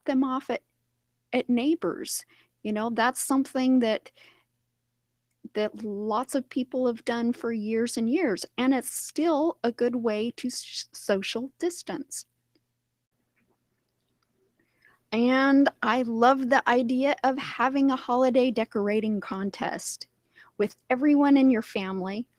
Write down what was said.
them off at at neighbors. You know, that's something that that lots of people have done for years and years and it's still a good way to social distance. And I love the idea of having a holiday decorating contest with everyone in your family